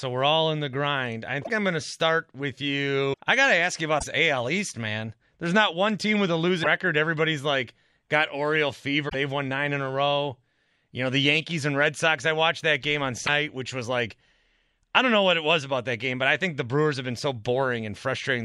So we're all in the grind. I I'm going to start with you. I got to ask you about AL East, man. There's not one team with a losing record. Everybody's like got Oriole fever. They've won nine in a row. You know, the Yankees and Red Sox, I watched that game on Sunday night, which was like – I don't know what it was about that game, but I think the Brewers have been so boring and frustrating